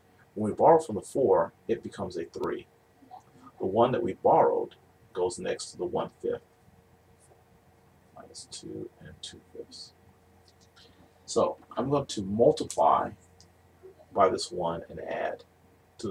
When we borrow from the 4, it becomes a 3. The 1 that we borrowed goes next to the 1 fifth minus 2 and 2 fifths. So I'm going to multiply by this 1 and add to